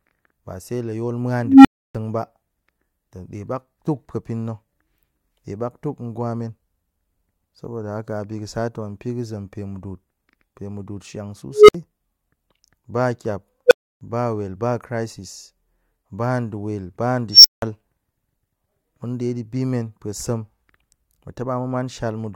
ba se la yol muan seng ba tong de ɓak duk pae pin na̱, ɗe ɓak duk ngwa men sobod haka hen pi ga̱ zem pae mudu'ut pae mudʊut shiang susai, ba kiap, ba wel, ba crisis, ba nɗe wel, ba nɗe mun de di bi men npae sa̱m. mu taba mu man shal mudu'ut